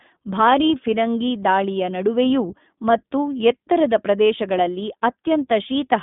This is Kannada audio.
ಭಾರೀ ಫಿರಂಗಿ ದಾಳಿಯ ನಡುವೆಯೂ ಮತ್ತು ಎತ್ತರದ ಪ್ರದೇಶಗಳಲ್ಲಿ ಅತ್ಯಂತ ಶೀತ